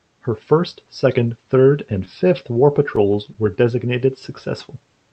Her first, second, third, and fifth war patrols were designated successful.